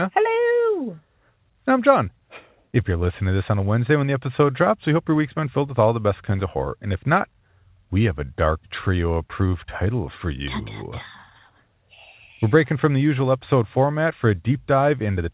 Hello. And I'm Jon. If you're listening to this on a Wednesday when the episode drops, we hope your week's been filled with all the best kinds of horror. And if not, we have a dark trio approved title for you. Dun, dun, dun. We're breaking from the usual episode format for a deep dive into the